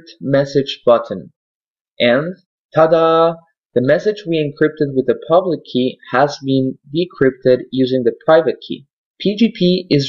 Message button. And, ta-da! The message we encrypted with the public key has been decrypted using the private key. PGP is